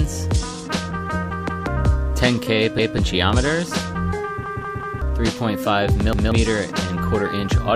10K potentiometers, 3.5 millimeter and quarter inch